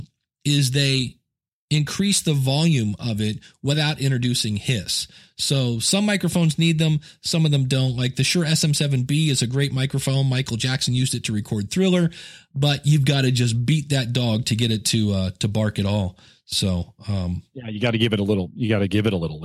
is they increase the volume of it without introducing hiss. So some microphones need them, some of them don't. Like the Shure SM7B is a great microphone. Michael Jackson used it to record Thriller, but you've got to just beat that dog to get it to uh, to bark at all. So um, yeah, you got to give it a little. You got to give it a little